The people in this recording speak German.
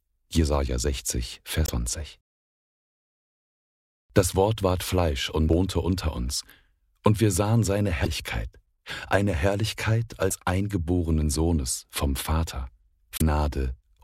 Jesaja 60, Vers 20. Das Wort ward Fleisch und wohnte unter uns, und wir sahen seine Herrlichkeit, eine Herrlichkeit als des eingeborenen Sohnes vom Vater, Gnade